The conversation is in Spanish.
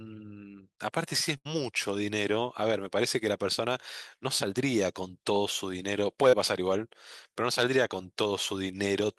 mm, aparte, si es mucho dinero, a ver, me parece que la persona no saldría con todo su dinero, puede pasar igual, pero no saldría con todo su dinero,